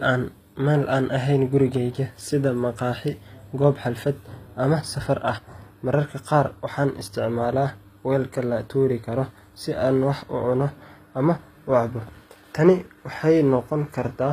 aan ahayn gurigeyga, sida maqaaxi, goob xaflad ama safar ah, mararka qaar waxaan isticmaalaa weelka la tuuri karo si aan wax u cuno ama u cabo. Tani waxay noqon kartaa